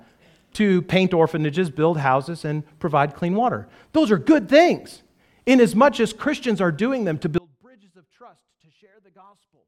to paint orphanages, build houses, and provide clean water. Those are good things. Inasmuch as Christians are doing them to build